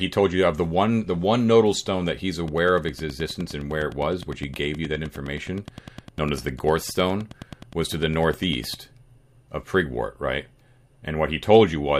he told you of the one the one nodal stone that he's aware of its existence and where it was, which he gave you that information, known as the Gorth Stone, was to the northeast of Prigwort, right? And what he told you was